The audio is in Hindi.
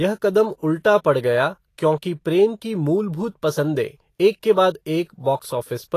यह कदम उल्टा पड़ गया क्योंकि प्रेम की मूलभूत पसंदें एक के बाद एक बॉक्स ऑफ़िस